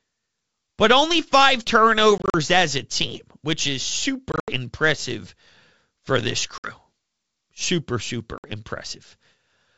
but only five turnovers as a team, which is super impressive for this crew. Super, super impressive.